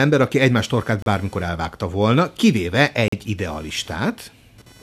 ember, aki egymás torkát bármikor elvágta volna, kivéve egy idealistát,